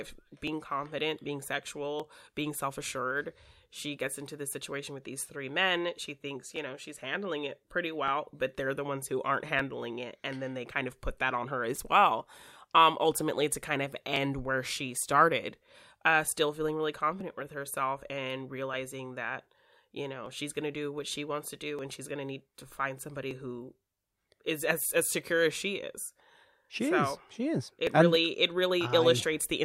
being confident, being sexual, being self assured. She gets into this situation with these three men. She thinks, you know, she's handling it pretty well, but they're the ones who aren't handling it. And then they kind of put that on her as well, um, ultimately to kind of end where she started. Uh, still feeling really confident with herself and realizing that you know she's going to do what she wants to do and she's going to need to find somebody who is as as secure as she is she so is she is it and really it really I... illustrates the